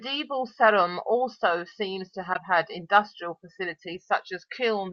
Medieval Sarum also seems to have had industrial facilities such as kilns